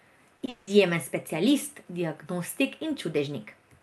Izjemen specialist, diagnostik in čudežnik.